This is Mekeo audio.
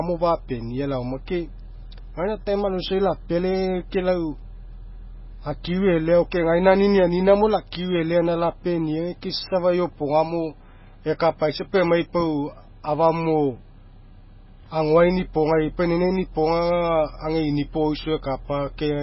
fapienia iaoma ke gaina time aloisai lapealai agu ke lau akiu e'ele agao ke gaina ninianina mo lau akiu gaina lapenia aga ke isa safa iopoga mo ekapaisa pau emai pau afagamo agoa inipogai pau inaina inupoga aga ega inipo oiso ekapa ke